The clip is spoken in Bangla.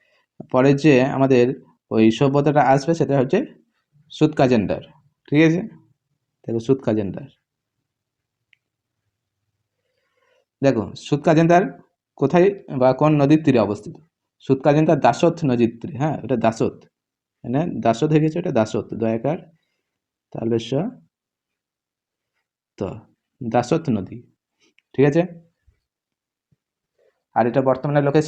পরের যে আমাদের ওই সভ্যতাটা আসবে সেটা হচ্ছে সুদ কাজেন্ডার ঠিক আছে দেখো সুদ কাজেন্ডার দেখো সুদ কাজেন্দার কোথায় বা কোন নদীর তীরে অবস্থিত সুৎকালীনতা দাসত নজিত্রী হ্যাঁ ওটা দাসত মানে হ্যাঁ, দাসত হয়ে গেছে ওটা দাসত দয়াকার তাহলে তো দাসত নদী ঠিক আছে আর এটা বর্তমানে লোকেশন